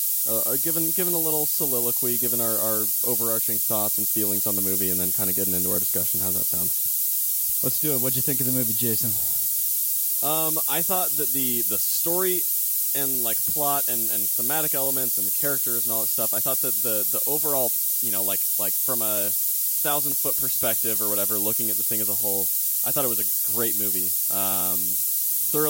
uh, uh, given given a little soliloquy, given our, our overarching thoughts and feelings on the movie, and then kind of getting into our discussion. How's that sound? Let's do it. What'd you think of the movie, Jason? Um, I thought that the the story and like plot and and thematic elements and the characters and all that stuff. I thought that the the overall you know like like from a thousand foot perspective or whatever, looking at the thing as a whole, I thought it was a great movie. Um, thoroughly